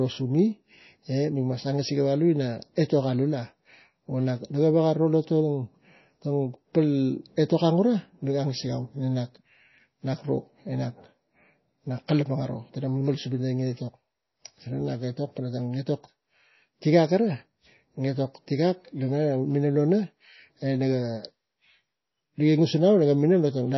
sumi e mik mas angasik naniu ina etok alu la wo nak veko vil tul kana eto gura mik ngusi gau nak ro e nak kalapang aro kus pana ina etok tang etok pana tang ot. Tigak gara naga minang lo na e naga riga i ngusa au ina gan